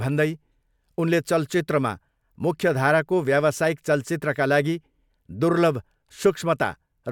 भन्दै उनले चलचित्रमा मुख्यधाराको व्यावसायिक चलचित्रका लागि दुर्लभ 'सूक्ष्मता'